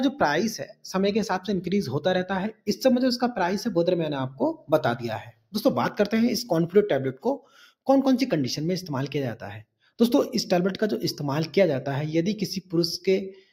जो प्राइस है समय के हिसाब से इंक्रीज होता रहता है इस समय जो इसका प्राइस है बोधर मैंने आपको बता दिया है दोस्तों बात करते हैं इस कॉन्फ्लू टैबलेट को कौन कौन सी कंडीशन में इस्तेमाल किया जाता है दोस्तों इस टैबलेट का जो इस्तेमाल किया जाता है यदि किसी पुरुष के